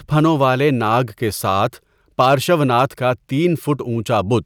پھنوں والے ناگ کے ساتھ پارشوناتھ کا تین فٹ اونچا بت